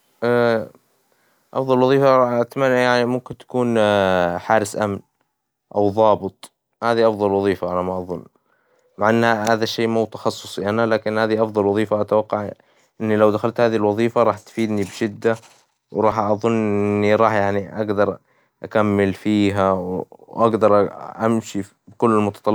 أفظل وظيفة أتمنى ممكن تكون حارس أمن أو ظابط، هذي أفظل وظيفة على ما أظن مع إن هذا الشي ليس تخصصي أنا لكن هذي أفظل وظيفة أتوقع إن لو دخلت هذي الوظيفة راح تفيدني بشدة، وراح أظن إني راح أقدر أكمل فيها، وأقدر أمشي في كل المتطلبات